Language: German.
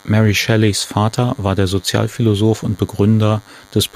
Mary Shelleys Vater war der Sozialphilosoph und Begründer des